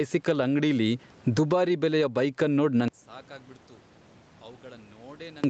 Bicycle ಅಂಗ್ಡಿಲಿ ದುಬಾರಿ ಬೆಲೆಯ ಬೈಕನ್ ನೋಡ್ ನಂಗ್ ಸಾಕಾಗ್ ಬಿಡ್ತು. ಅವಗಳನ್ ನೋಡೇ ನಂಗ್